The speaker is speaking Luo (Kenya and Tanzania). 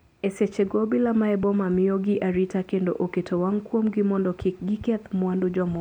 E seche go obila mae boma miyo gi arita kendo oketo wang' kuom gi modo kik gikethi mwandu jomoko.